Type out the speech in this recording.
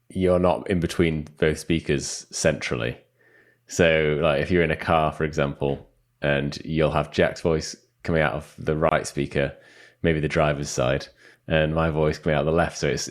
you're not in between both speakers centrally. So like if you're in a car, for example, and you'll have Jack's voice coming out of the right speaker, maybe the driver's side, and my voice coming out the left. So it's